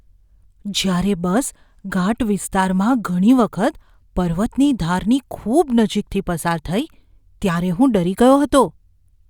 જ્યારે બસ ઘાટ વિસ્તારમાં ઘણી વખત પર્વતની ધારની ખૂબ નજીકથી પસાર થઈ ત્યારે હું ડરી ગયો હતો.